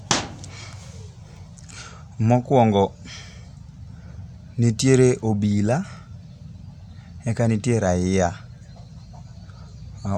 Mokwongo nitiere obila, eka nitie raia.